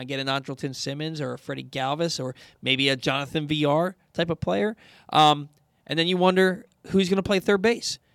and get an Andrelton Simmons or a Freddie Galvis or maybe a Jonathan Villar type of player? Um, and then you wonder who's going to play third base.